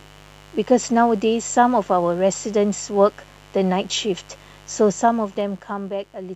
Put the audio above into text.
because nowadays some of our residents work the night shift so some of them come back a little